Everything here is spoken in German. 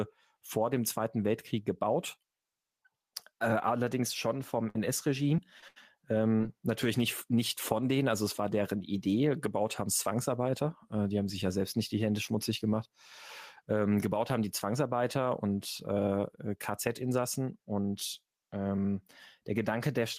vor dem Zweiten Weltkrieg gebaut, äh, allerdings schon vom NS-Regime. Ähm, natürlich nicht, nicht von denen, also es war deren Idee. Gebaut haben Zwangsarbeiter. Äh, die haben sich ja selbst nicht die Hände schmutzig gemacht. Ähm, gebaut haben die Zwangsarbeiter und äh, KZ-Insassen und ähm, der Gedanke der